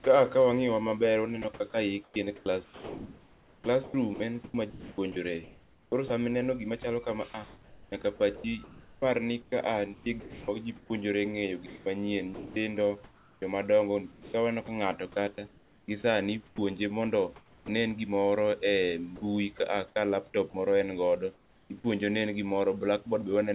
Ka wang'iyo ma ber wa neno ka eki en classroom. classroom en ku ma ji puonjore, koro sa mi ineno gi ma chalo ka maa, nyaka pachi par ni ka nitie gik ma ji puonjore ng'eyo gik manyien. Nyithindo jok ma dongo, nikech ka wa neno ka ng'ato kata gi sani ipuonje mondo one n gi moro e mbui kaa ka laptop moro en godo ipuonje onen gi moro black board be waneno